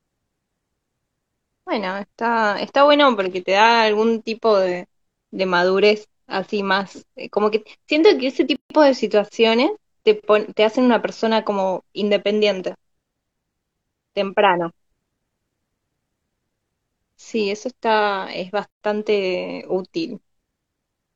Bueno, está, está bueno porque te da algún tipo de, de madurez así más, eh, como que siento que ese tipo de situaciones te pon- te hacen una persona como independiente, temprano. Sí, eso está, es bastante útil.